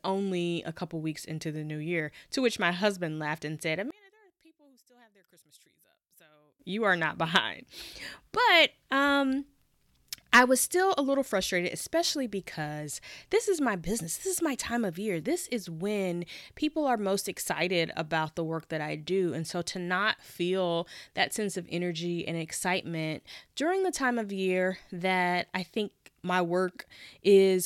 only a couple weeks into the new year. To which my husband laughed and said, Amanda, there are people who still have their Christmas trees up. So you are not behind. But, um, I was still a little frustrated, especially because this is my business. This is my time of year. This is when people are most excited about the work that I do. And so to not feel that sense of energy and excitement during the time of year that I think my work is